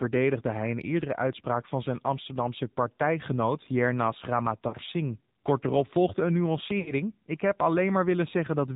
verdedigde hij een eerdere uitspraak van zijn Amsterdamse partijgenoot Jernas Singh. Kort erop volgde een nuancering. Ik heb alleen maar willen zeggen dat